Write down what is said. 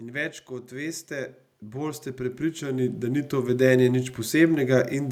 In več kot veste, bolj ste prepričani, da ni to vedenje nič posebnega in